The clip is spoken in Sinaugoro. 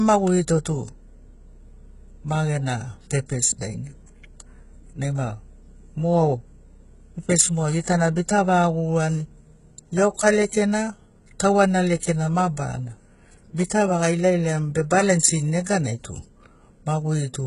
magurito tu ma gena pepes dainai nai ma mo pepes mo gitana bita vaga guguruani iauka lekena tauanira lekena mabarana bita vaga ilailaiani be balansini neganai tu maguri tu